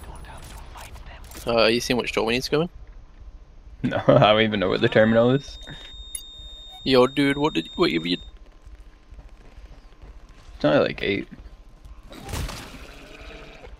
Uh, you seen which door we need to go in? No, I don't even know what the terminal is. Yo, dude, what did what you read? It's only like eight.